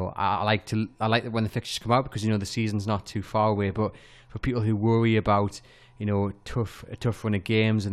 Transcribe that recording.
I, I like to I like that when the fixtures come out because you know the season's not too far away. But for people who worry about you know, tough a tough run of games, and